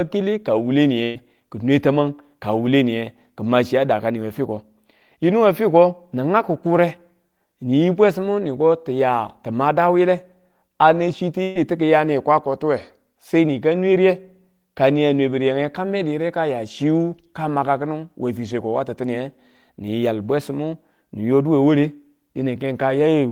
kele kanang wule niye kinwe tama̱ng ka wule niye ki̱ma chi a dakan we fiko, yinu we fiko nu ngak ki̱kure ni yi bwesimu ni ko tuya ti̱ma daa wile ane chi tiyilitu kiyani kwako tiwe se ni ka nwe riye ka ni a nwebu riyenge ka medu yire ka ya chiwu ka maka kinu we fisweko wa titiiye, ni yal bwesimu, ni yodu we ware, dine ke ka a yo yayu